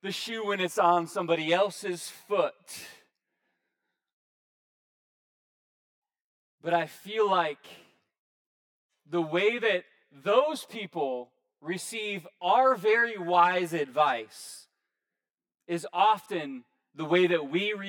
the shoe when it's on somebody else's foot. But I feel like the way that those people receive our very wise advice is often the way that we